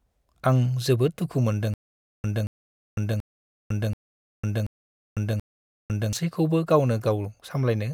आं जोबोद दुखु मोन्दों गासैखौबो गावनो-गाव सामलायनो